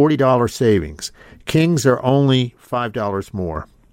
$40 savings. Kings are only $5 more.